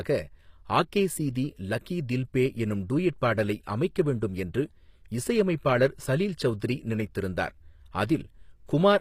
ஆகே சீதீ லகீ தில் பே எனும் டூயட் பாடலை அமைக்க வேண்டும் என்று இசையமைப்பாளர் சலீல் சவுத்ரி நினைத்து இருந்தார், அதில் குமார்